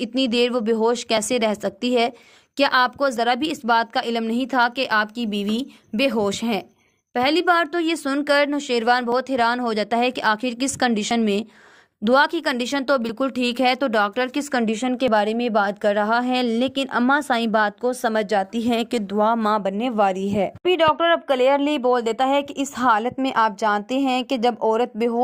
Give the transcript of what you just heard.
इतनी देर वो बेहोश कैसे रह सकती है क्या आपको ज़रा भी इस बात का इलम नहीं था कि आपकी बीवी बेहोश हैं पहली बार तो ये सुनकर नौशेरवान बहुत हैरान हो जाता है कि आखिर किस कंडीशन में दुआ की कंडीशन तो बिल्कुल ठीक है तो डॉक्टर किस कंडीशन के बारे में बात कर रहा है लेकिन अम्मा साई बात को समझ जाती है कि दुआ माँ बनने वाली है फिर डॉक्टर अब क्लियरली बोल देता है कि इस हालत में आप जानते हैं कि जब औरत बेहोश